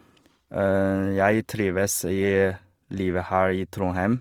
Jeg trives i livet her i Trondheim.